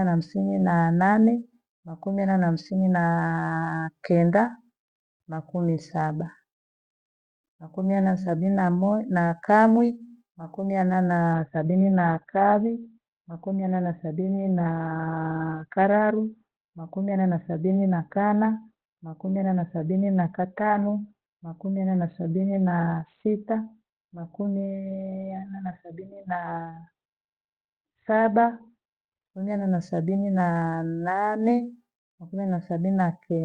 na hamsini na nane atamu na ana. Makumiana na hamsini naaa kenda. Makumi saba Makumiana sabini na moja- na kamwi. Makumiana na thabini na kawi. Makumiana na sabini na kararu. Makumiana na sabini na kana. Makumiana na sabini na katanu. Makumiana na sabini na sita. Makumiiana na sabini na saba. Makumiana na sabini na- na nane. Makumiana na sabini na kenda.